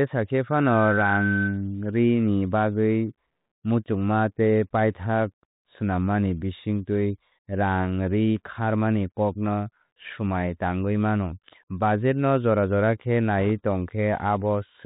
Jesa kheno rangrini bagwi muchungma tei paithak swnammani bisingtwi rangri kharmani kokno swmai tangwi mano. Budget no jora jora khe naiwi tongkhe abo